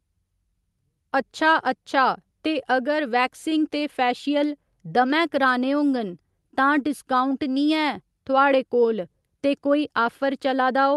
अच्छा अच्छा ते अगर वैक्सिंग ते फैशियल दमैं कराने होङन तां डिस्काउंट निं ऐ थुहाड़े कोल ते कोई आफर चला दा